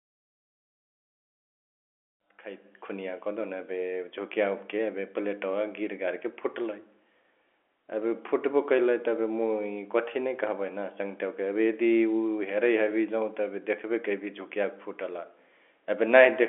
सङ्ह्तियावा क घरवा बडही ना उहवा हसे भात खाइकखुनिया कहदेउन एबे झुक्याकके एबे प्लेटवा गिरगारके फुट्लई । एबे फुट्बो कैलई त एबे मुइ कथी नै कह्बही ना सङ्ह्तियावाके एबे यदी उ हेरै हबिय जौं त देखबे कैबिहे झुक्याके फुटल । एबे नाँही